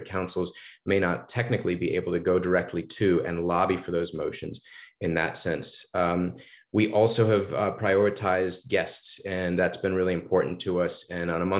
councils may not technically be able to go directly to and lobby for those motions in that sense. Um, we also have uh, prioritized guests, and that's been really important to us. And on a